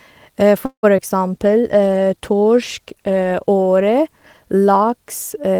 For eksempel torsk, åre, laks,